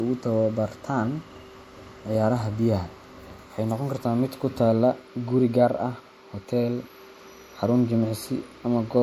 ugu tababartaan ciyaaraha biyaha. Waxay noqon kartaa mid ku taalla guri gaar ah, hoteel, xarun jimicsi, ama goob